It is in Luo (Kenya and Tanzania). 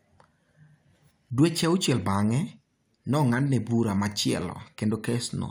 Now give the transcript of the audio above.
Dweche auchiel bang'e, nong'adne bura machielo kendo kes no